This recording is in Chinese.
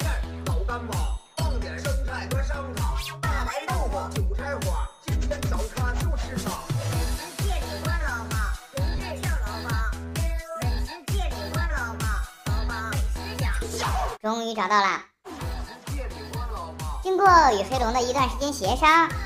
经过与黑龙的一段时间协商，